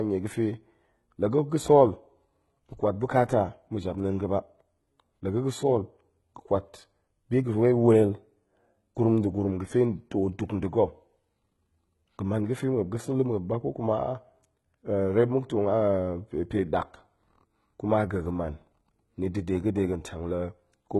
nie ga̱ fe la ga̱ ga̱ sool, ga̱ kwat bukata ma̱japneen ga̱ ba, la ga̱ ga̱ sool ga̱ kwat bi ga̱ fe wel gurum, nda̱ gurum ga̱ fe to duk nda̱ ga̱, ga̱ man ga̱ fe muop ga̱ sa̱ lumauop ba kokuma reep muk nto pe ɗak kuma ga̱ ga̱ man, ni da̱ de ga̱ de ga̱n tang la